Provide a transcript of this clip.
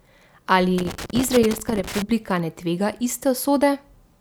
Ali izraelska republika ne tvega iste usode?